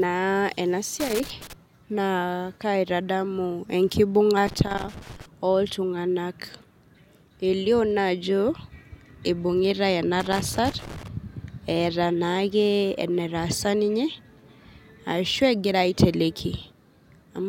na ena siai na kaitadamu enkibungata oltunganak, elio na ajo ibungitae ena tasat eta enatasa ninye ashu engirae aiteniki ninye, amu